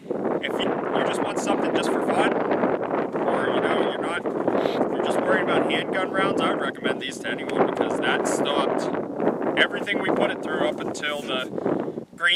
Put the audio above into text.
if you you just want something just for fun, or you know, you're not, you're just worried about handgun rounds, I would recommend these to anyone because that stopped everything we put it through up until the green